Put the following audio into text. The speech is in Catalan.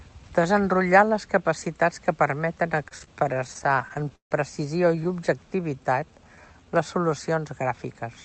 Desenrotllar les capacitats que permeten expressar amb precisió i objectivitat les solucions gràfiques.